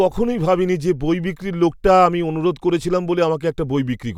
কখনই ভাবিনি যে বই বিক্রির লোকটা আমি অনুরোধ করেছিলাম বলে আমার একটা বই বিক্রি